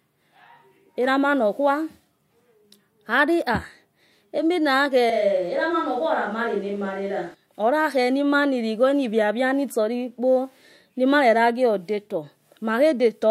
erama nokuua, nwkha erama nokhua olama lonamale la. olakhonimani wa urabnitsolikpo. mareyaghoodaietor. makchekuedator,